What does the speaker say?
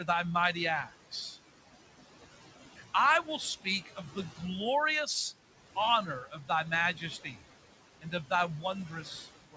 thy mighty acts. I will speak of the glorious honor of thy majesty and of thy wondrous